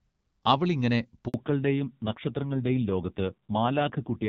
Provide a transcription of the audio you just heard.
അവളിങ്ങനെ പൂക്കൾടേം നക്ഷത്രങ്ങൾടേം ലോകത്ത് മാലാഖക്കുട്ട്യായിട്ട്